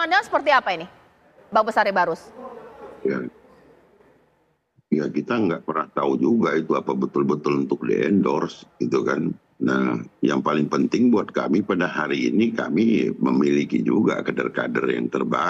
jangan-jangan seperti apa ini? Bang Mustari Barus. Ya. Ya kita nggak pernah tahu juga itu apa betul-betul untuk di endorse gitu kan. Nah, yang paling penting buat kami pada hari ini kami memiliki juga kader-kader yang terbaik